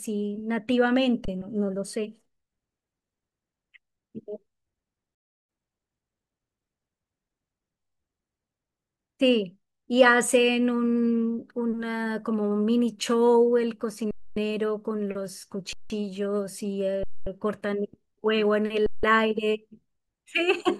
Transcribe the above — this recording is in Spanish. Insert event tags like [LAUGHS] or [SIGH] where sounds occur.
así nativamente, no, no lo sé. Sí, y hacen un, una, como un mini show el cocinero con los cuchillos y eh, cortan el huevo en el aire. [LAUGHS]